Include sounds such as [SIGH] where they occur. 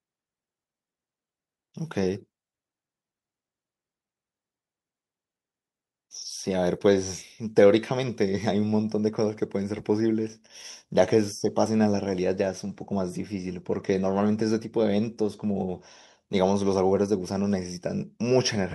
Ok. Sí, a ver, pues teóricamente [LAUGHS] hay un montón de cosas que pueden ser posibles, ya que se pasen a la realidad ya es un poco más difícil, porque normalmente este tipo de eventos, como digamos los agujeros de gusano, necesitan mucha